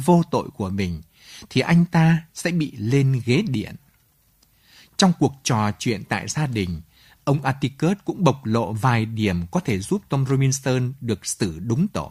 vô tội của mình, thì anh ta sẽ bị lên ghế điện. Trong cuộc trò chuyện tại gia đình, ông Atticus cũng bộc lộ vài điểm có thể giúp Tom Robinson được xử đúng tội.